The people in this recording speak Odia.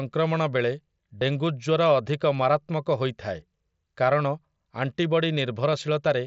ସଙ୍କ୍ରମଣ ବେଳେ ଡେଙ୍ଗୁ ଜ୍ୱର ଅଧିକ ମାରାତ୍ମକ ହୋଇଥାଏ କାରଣ ଆଣ୍ଟିବଡି ନିର୍ଭରଶୀଳତାରେ